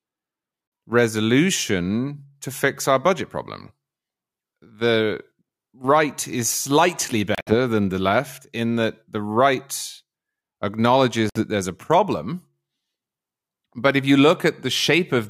resolution to fix our budget problem. The right is slightly better than the left in that the right acknowledges that there's a problem. But if you look at the shape of